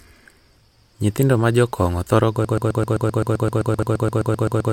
Nyithindo ma Jo-Kongo thoro goyo